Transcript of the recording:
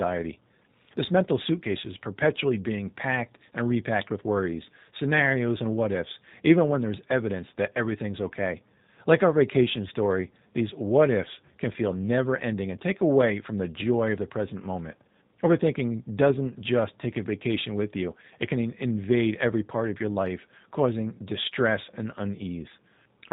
anxiety. This mental suitcase is perpetually being packed and repacked with worries, scenarios, and what ifs, even when there's evidence that everything's okay. Like our vacation story, these what ifs can feel never ending and take away from the joy of the present moment. Overthinking doesn't just take a vacation with you, it can invade every part of your life, causing distress and unease. Our